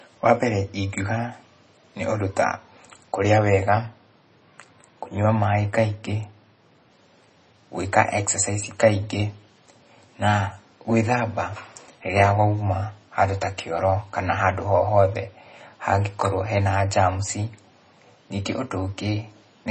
Wambere ingiuga nĩ ũndũ ta, kũrĩa wega, kũnyua maĩ kaingĩ, gũĩka exercise kaingĩ, na gwĩthamba rĩrĩa wauma handũ ta kĩoro kana handũ ho hothe hangĩkorwo hena germ ci. Ningĩ ũndũ ũngĩ nĩ